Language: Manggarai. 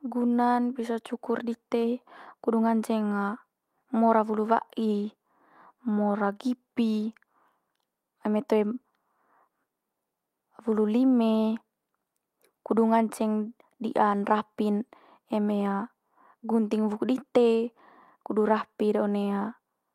Gunan"n pisau cukur dite, kudu nganceng mora wulu wa'i, mora gipi, eme toe wulu lime, kudu nganceng di'an rapi'n eme gunting wuk dite, kudu rapi'r one